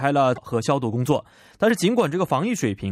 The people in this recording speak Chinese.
开了和消毒工作。但是尽管这个防疫水平